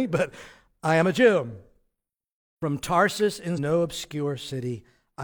but I am a Jew. From Tarsus in no obscure city,